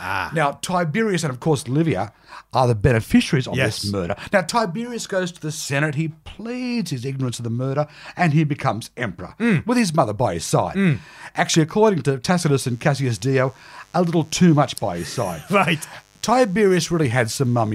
Ah. Now, Tiberius and, of course, Livia are the beneficiaries of Yes. this murder. Now, Tiberius goes to the Senate. He pleads his ignorance of the murder and he becomes emperor mm. with his mother by his side. Mm. Actually, according to Tacitus and Cassius Dio, a little too much by his side. Right. Tiberius really had some mummy